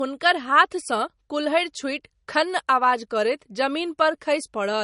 हुनकर हाथसँ कुल्हड़ि छुटि खन्न आवाज करैत जमीन पर खसि पड़ल।